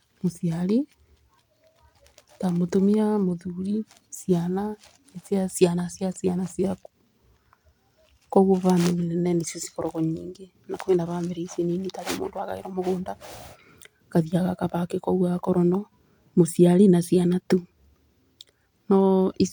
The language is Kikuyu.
mũciari ta mũtumia, mũthuri ciana cia ciana cia ciana ciaku. Koguo bamĩrĩ nene nĩ cio cikoragwo nyingĩ, no kwĩna bamĩrĩ ici nini tarĩu mũndũ agaĩrwo mũgũnda akathiĩ agaka bake koguo agakorwo no mũciari na ciana tu. No icio